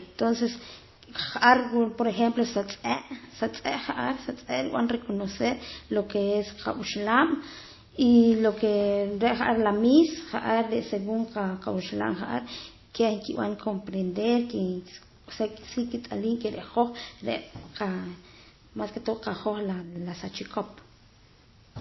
entonces ja'ar wula por ejemplo sa tz'e' sa tz'e' ja'ar sa tz'e' nrub'an reconocer lo que es qawuxlaab' y lo que re' ja'ar la miis ja'ar según qawuxlaab' ja'ar keh kib'an comprender que osea sí kit'aliim que re' hoj más que todo qahoj qahoj la sa chikop.